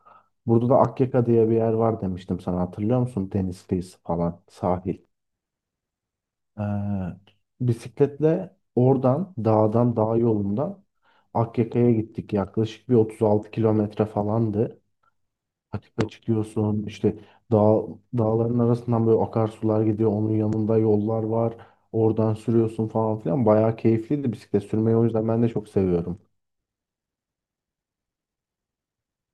Burada da Akyaka diye bir yer var demiştim sana hatırlıyor musun? Deniz kıyısı falan sahil. Ee, bisikletle oradan dağdan dağ yolundan Akyaka'ya gittik. Yaklaşık bir 36 kilometre falandı. Patika çıkıyorsun işte dağ, dağların arasından böyle akarsular gidiyor onun yanında yollar var oradan sürüyorsun falan filan bayağı keyifliydi bisiklet sürmeyi o yüzden ben de çok seviyorum.